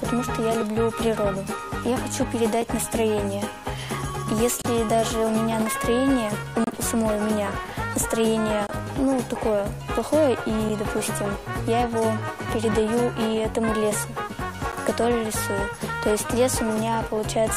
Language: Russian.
потому что я люблю природу. Я хочу передать настроение. Если даже у меня настроение, у самой у меня, настроение, ну, такое плохое, и, допустим, я его передаю и этому лесу, который рисую. То есть лес у меня получается